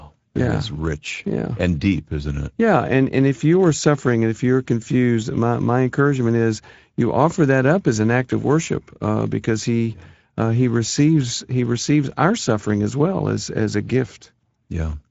That yeah. is rich yeah. and deep, isn't it? Yeah. And, and if you are suffering and if you're confused, my, my encouragement is you offer that up as an act of worship uh, because He. Yeah. Uh, he receives he receives our suffering as well as as a gift. Yeah,